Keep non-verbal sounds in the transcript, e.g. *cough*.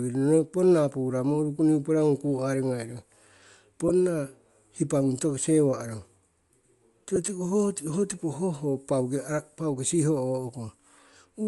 uruirono, noi ponna puramo uruku, niupla ngung ku arigai rong. Ponna hipa ngung tokisewa'a rong, tiko, tiko *unintelligible* pauki a'a siho gawah ngung.